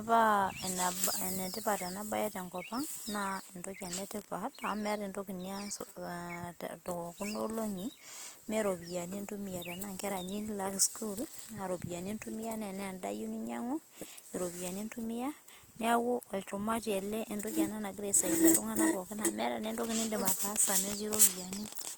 paa enetipat ena mbae tenkop naa entoki ena etipat amu meeta entoki nias tekuna olongi mee ropiani entumia tenaa ninye enkera eyieu nilaki sukuul naa ropiani entumia naa tenaa endaa eyieu ninyiangu naa eropiani entumia neeku olchumati ele ogira aisaidia iltung'ana pookin amu metaa taat entoki nidim ataasa metii ropiani